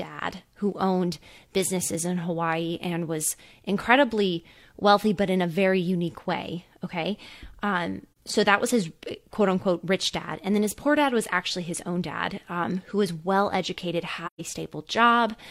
dad, who owned businesses in Hawaii and was incredibly wealthy, but in a very unique way. Okay. Um, so that was his quote unquote rich dad. And then his poor dad was actually his own dad, um, who was well educated, had stable job,